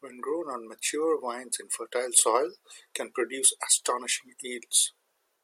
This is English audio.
when grown on mature vines in fertile soil, can produce astonishing yields.